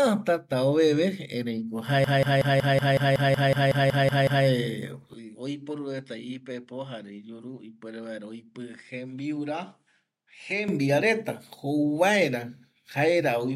täta oveve ereiko jae oiporu reta ipepo jare iyuru ipuere vaera oipƚ jembiura jembia reta jouvaera jaera